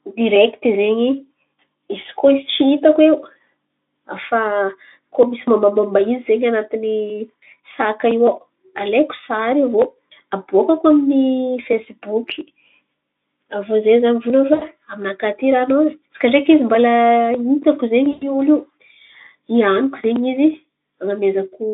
direkity izen̈y izy koa tsy hitako iô. Hafa koa misy momba momba izy zen̈y an̈atiny haka io alaiko sary, avô aboaka ko amy iny fesiboky. Avô za mivolan̈a fa aminakà aty raha anô e, intsaka ndreky izy mba izy anamezako